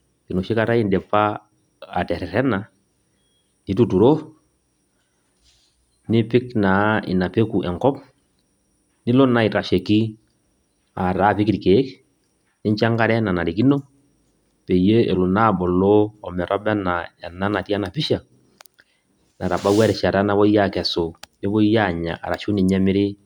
enoshi kata idipa aterrerrena, nituturo, nipik naa ina peku enkop, nilo naa aitasheki ataa apik irkeek, nincho enkare nanarikino, peyie elo naa abulu ometaba enaa ena natii enapisha, natabawua erishata napoi akesu, nepoi anya, arashu ninye emiri